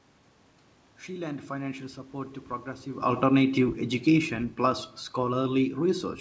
She lent financial support to progressive alternative education plus scholarly research.